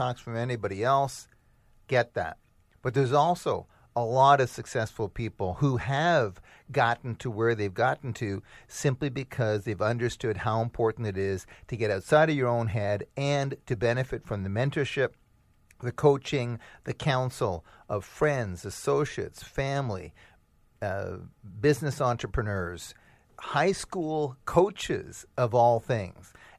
talks from anybody else. Get that. But there's also a lot of successful people who have gotten to where they've gotten to simply because they've understood how important it is to get outside of your own head and to benefit from the mentorship, the coaching, the counsel of friends, associates, family, uh, business entrepreneurs, high school coaches of all things.